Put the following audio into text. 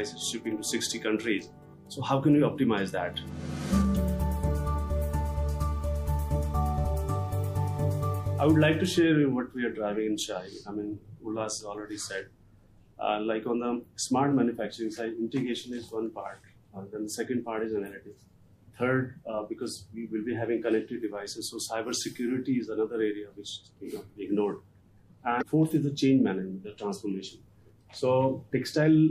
shipping to 60 countries. So how can we optimize that? I would like to share what we are driving in Shahi. I mean, Ulas already said uh, like on the smart manufacturing side, integration is one part. Uh, then the second part is analytics. Third, uh, because we will be having connected devices, so cyber security is another area which you know ignored. And fourth is the change management, the transformation. So textile